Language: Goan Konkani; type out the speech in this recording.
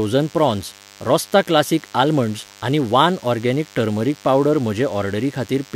frozen prawns, Rostaa classic almonds आनी वान ऑर्गेनिक टर्मरीक पावडर म्हजे ऑर्डरी खातीर